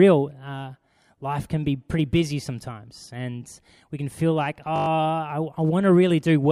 real. Uh, life can be pretty busy sometimes, and we can feel like, oh, I, I want to really do